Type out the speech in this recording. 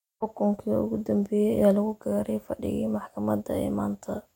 Xukunkii ugu dambeeyay ayaa lagu gaaray fadhigii maxkamadda ee maanta.